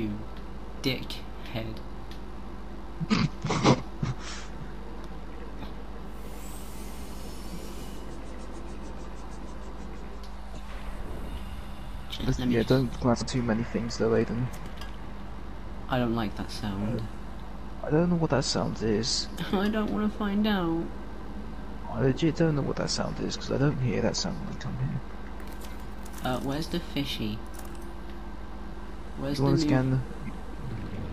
dickhead. Listen, yeah, don't grab too many things though, Aiden. I don't like that sound. I don't know what that sound is. I don't want to find out. I legit don't know what that sound is because I don't hear that sound when I come here. Uh, where's the fishy? Where's you the new scan